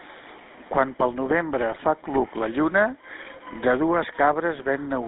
Quan pel novembre fa cluc la lluna, de dues cabres ven-ne